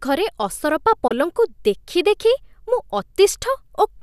ଘରେ ଅସରପା ପଲଙ୍କୁ ଦେଖି ଦେଖି ମୁଁ ଅତିଷ୍ଠ ଓ